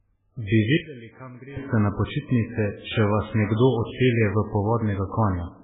Bi vedeli, kam greste na počitnice, če vas nekdo odpelje v povodnega konja?